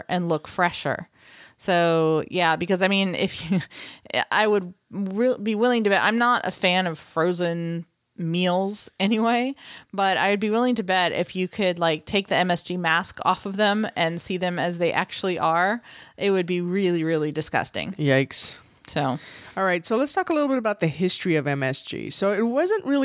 and look fresher. So yeah, because I mean, if you, I would re- be willing to, I'm not a fan of frozen meals anyway, but I'd be willing to bet if you could like take the MSG mask off of them and see them as they actually are, it would be really, really disgusting. Yikes. So, all right. So let's talk a little bit about the history of MSG. So it wasn't really